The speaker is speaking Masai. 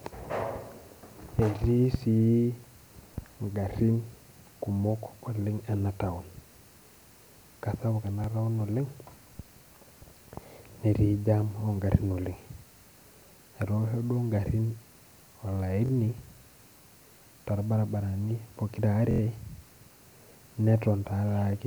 ngarin kumok ena taon. keisapuk ena taon oleng nteii jaam ingarin oleng. etoosho duo ngarin olaini torbaribarani pokiraare neton take